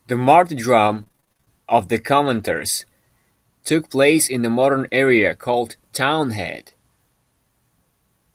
The martyrdom of the Covenanters took place in the modern area called Townhead.